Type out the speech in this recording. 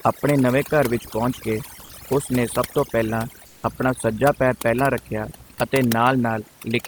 ਆਪਣੇ ਨਵੇਂ ਘਰ ਵਿਚ ਪਹੁੰਚ ਕੇ ਉਸ ਨੇ ਸਭ ਤੋਂ ਪਹਿਲਾਂ ਆਪਣਾ ਸੱਜਾ ਪੈਰ ਪਹਿਲਾਂ ਰੱਖਿਆ ਅਤੇ ਨਾਲ-ਨਾਲ ਲਿਖੇ